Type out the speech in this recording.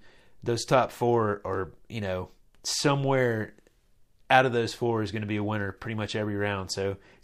those top four are you know somewhere out of those four is going to be a winner pretty much every round. So it's